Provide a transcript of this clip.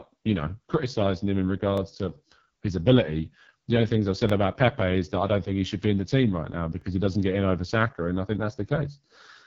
you know, criticizing him in regards to his ability. The only things I've said about Pepe is that I don't think he should be in the team right now because he doesn't get in over Saka, and I think that's the case